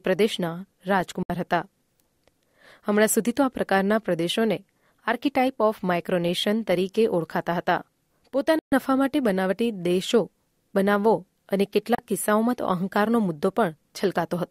પ્રદેશના રાજકુમાર હતા હમણાં સુધી તો આ પ્રકારના પ્રદેશોને આર્કિટાઇપ ઓફ માઇક્રોનેશન તરીકે ઓળખાતા હતા પોતાના નફા માટે બનાવટી દેશો બનાવવો અને કેટલાક કિસ્સાઓમાં તો અહંકારનો મુદ્દો પણ છલકાતો